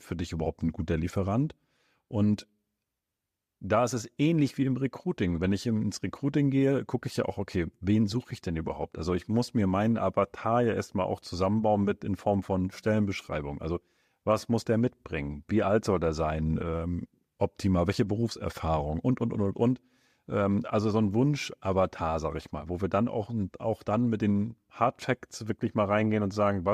für dich überhaupt ein guter Lieferant? Und da ist es ähnlich wie im Recruiting. Wenn ich ins Recruiting gehe, gucke ich ja auch, okay, wen suche ich denn überhaupt? Also ich muss mir meinen Avatar ja erstmal auch zusammenbauen mit in Form von Stellenbeschreibung. Also was muss der mitbringen? Wie alt soll der sein? Ähm, optimal, welche Berufserfahrung und, und, und, und, und. Ähm, also so ein Wunsch-Avatar, sag ich mal, wo wir dann auch, auch dann mit den Hard Facts wirklich mal reingehen und sagen, was